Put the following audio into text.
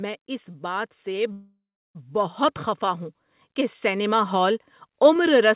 میں اس بات سے بہت خفا ہوں کہ سنیما ہال عمر